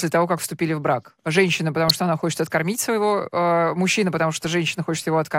того, как вступили в брак. Женщина, потому что она хочет откормить своего э, мужчина, потому что женщина хочет его